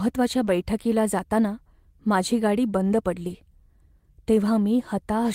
महत्त्वाच्या बैठकीला जाताना माझी गाडी बंद पडली तेव्हा मी हताश